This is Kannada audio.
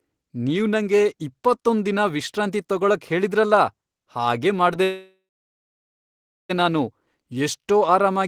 ನೀವ್ ನಂಗೆ ಇಪ್ಪತ್ತೊಂದ್ ದಿನ ವಿಶ್ರಾಂತಿ ತಗೊಳಕ್ ಹೇಳಿದ್ರಲ್ಲ, ಹಾಗೇ ಮಾಡ್ದೆ ನಾನು. ಎಷ್ಟೋ ಆರಾಮಾಗಿದೆ